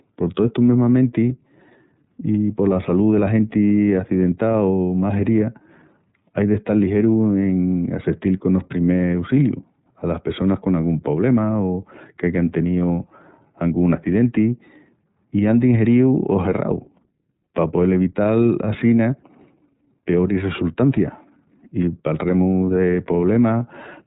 Por tó estu mesmamenti i pola salú dela genti acidentá o mal hería, ai de estal ligerus en assestil conos primel ussilius alas pessonas con angún poblema o qu'aigan teníu angún acidenti i andin heríus o herraus, pa poel evital assina peoris resultancias i palremus de poblemas